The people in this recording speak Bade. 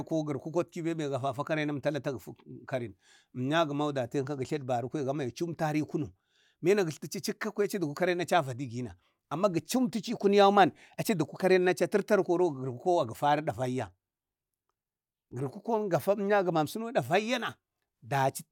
yayko gorukukow bembe gafafa fenan, tala ata gapa kare, əmnyagəmau gama ya cumtari i kunu. Bena gatltachi chakkana achi duku karen kwaya aca vadigina, amma gə cumtəci i kunu yauman aci duku karen aci a tartaru na koro kəro garkou y a gəfari davaiya. Garəkukon gafa əmuya gəman suno ɗavaiyana, dachi